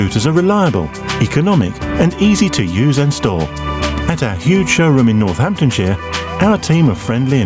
scooters are reliable, economic and easy to use and store. At our huge showroom in Northamptonshire, our team of friendly and